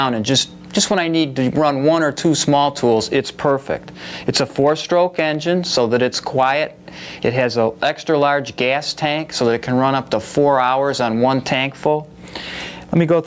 and just, just when I need to run one or two small tools, it's perfect. It's a four-stroke engine so that it's quiet, it has an extra large gas tank so that it can run up to four hours on one tank full. Let me go